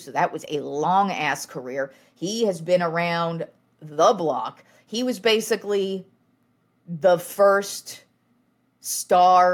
so that was a long ass career. He has been around the block. He was basically the first star